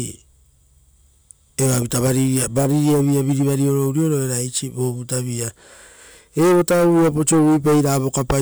ari evavita variri, variri avita virivari oro urio roera eis vo vutaavi ia. Evo tavu vutaa viapau oiso uvupau oiso uvuipai ra vokapaio